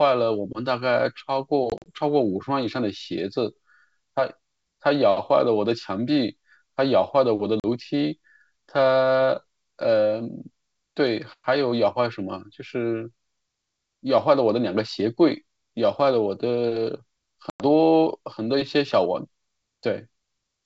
坏了我们大概超过超过五双以上的鞋子，它它咬坏了我的墙壁，它咬坏了我的楼梯，它呃，对，还有咬坏什么？就是咬坏了我的两个鞋柜，咬坏了我的很多很多一些小玩，对。